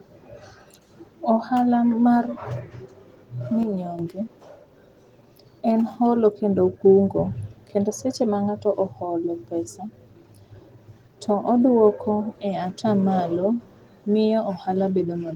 Ohala mar minyonge en holo kendo kungo, kendo seche ma ng'ato oholo pesa to oduoko e atamalo, miyo ohala bedo